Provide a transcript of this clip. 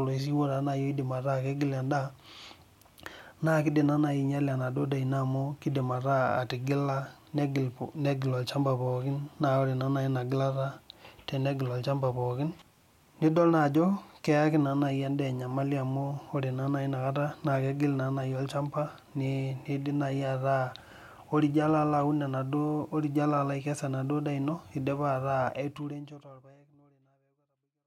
oloshi siwuo taa naaji oidim ataa keidim atigila endaa naa keidiim naa naaji ainyala enaduo daa ino amuu keidim atigila negil olchamba pookin naa oree naa naji ina gilata tenegil ochamba pookin nidol ajo keyakii naa endaa enyamali amu oree naa innakata kegil naa olchamba neidim naaji ataa ore ijo alo aun enaduo ore ijo alo akees enaduo daa inoo eidipaa aatuuro enchoto oolpaek ore naa ijo etabaikia